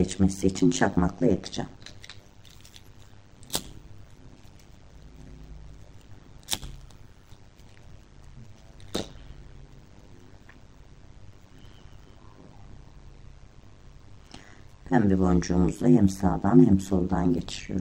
geçmesi için çakmakla yakacağım. bir boncuğumuzu hem sağdan hem soldan geçiriyorum.